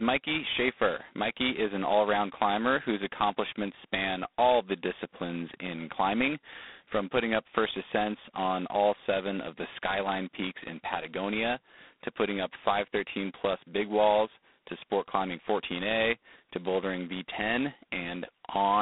Mikey Schaefer. Mikey is an all round climber whose accomplishments span all the disciplines in climbing, from putting up first ascents on all seven of the Skyline Peaks in Patagonia, to putting up 513 plus big walls, to sport climbing 14A, to bouldering V10, and on